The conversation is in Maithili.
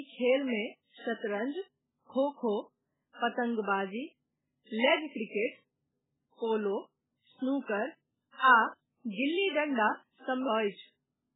खेलमे शतरञ्ज, खो खो, पतङ्गबाजी, लेग क्रिकेट, पोलो, स्नूकर, आ गिल्ली डण्डा सम्मिलित अछि।